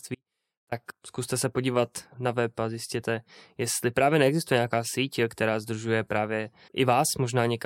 tak zkuste se podívat na web a zjistěte, jestli právě neexistuje nějaká síť, která združuje právě i vás možná někam